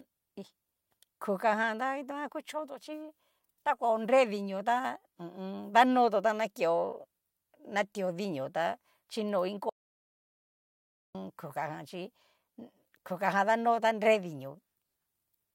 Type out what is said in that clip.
hí kuka jan ta kito jan kuchoti chí, ta kuao nre dinio tá hu u un. danoto ta na keo, natio dinio tá, chino iin kuka jan chí kuka ján nanó ta nre dinio.